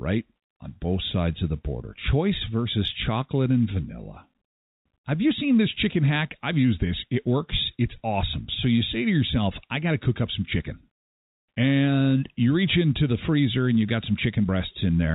right? On both sides of the border, choice versus chocolate and vanilla. Have you seen this chicken hack? I've used this. It works. It's awesome. So you say to yourself, I got to cook up some chicken. And you reach into the freezer and you got some chicken breasts in there